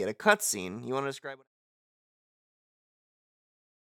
get a cutscene. You want to describe what happens here? I wish I knew what was